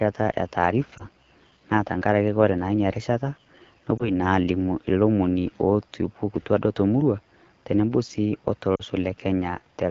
rishata e taarifa naa tang'araki kore naa erishata nepoo naa alimu elomoni o tupukutwa doo te murrua teneboo si otolosho le kenya te